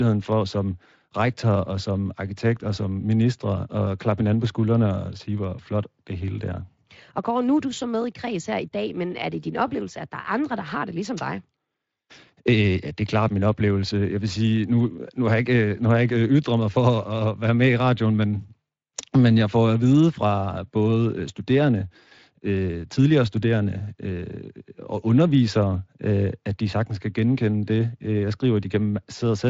muligheden for som rektor og som arkitekt og som minister at klappe hinanden på skuldrene og sige, hvor flot det hele der og går nu er du så med i kreds her i dag, men er det din oplevelse, at der er andre, der har det ligesom dig? Øh, ja, det er klart min oplevelse. Jeg vil sige, nu, nu har jeg ikke, øh, nu har jeg ikke øh, ydret mig for at være med i radioen, men, men jeg får at vide fra både øh, studerende, øh, tidligere studerende øh, og undervisere, øh, at de sagtens skal genkende det. Jeg skriver, at de kan sidde selv